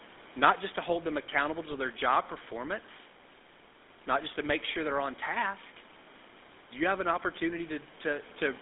not just to hold them accountable to their job performance, not just to make sure they're on task. You have an opportunity to, to, to,